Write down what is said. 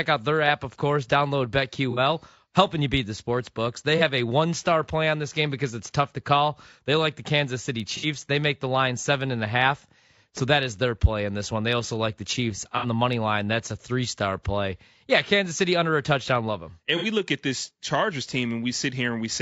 out their app, of course. Download BetQL helping you beat the sports books. They have a one star play on this game because it's tough to call. They like the Kansas City Chiefs. They make the line seven and a half. So that is their play in this one. They also like the Chiefs on the money line. That's a three star play. Yeah, Kansas City under a touchdown, love them. And we look at this Chargers team and we sit here and we say